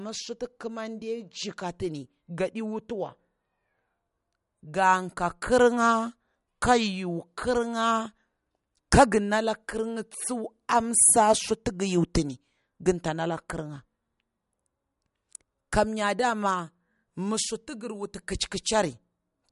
sutu ƙamanɗe jikatani ga ɗi wuta wa, ga ƙakar nga ga nala karnga amsa sutu ga ta nala kar nga, kam yar dama ma sutu nga wuta ƙachi ƙachiri